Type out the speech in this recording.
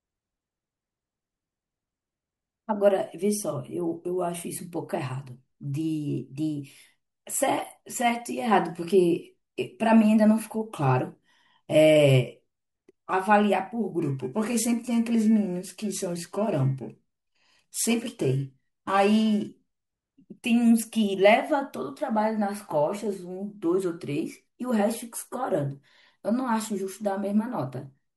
Agora, vê só, eu, eu acho isso um pouco errado, de, de cer- certo e errado, porque para mim ainda não ficou claro é, avaliar por grupo, porque sempre tem aqueles meninos que são escorão, pô, sempre tem. Aí tem uns que leva todo o trabalho nas costas, um, dois ou três, e o resto fica escorando. Eu não acho justo dar a mesma nota,